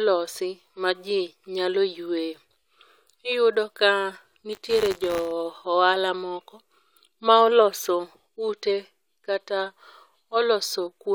olosi ma ji nyalo yueye. Iyudo ka nitiere jo ohala moko ma oloso ute kata oloso